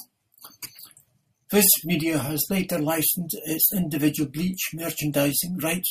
Viz Media has later licensed its individual "Bleach" merchandising rights